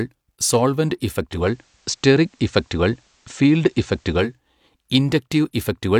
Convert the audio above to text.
solvent ഇഫക്റ്റുകൾ, steric ഇഫക്റ്റുകൾ, field ഇഫക്റ്റുകൾ, ഇൻഡക്റ്റീവ് ഇഫക്റ്റുകൾ